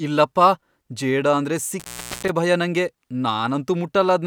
ಇಲ್ಲಪ್ಪಾ! ಜೇಡ ಅಂದ್ರೆ ಭಯ ನಂಗೆ. ನಾನಂತೂ ಮುಟ್ಟಲ್ಲ ಅದ್ನ.